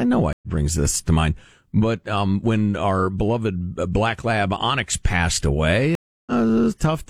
know why brings this to mind. But um, when our beloved Black Lab Onyx passed away, you know, it was a tough